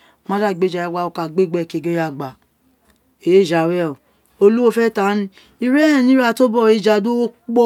ma da gbi eja gba wa wo kada gbe gbe gin gna eyi eya we olu wo fo fe ta ira eren ni ira tio bogh o eja do kpo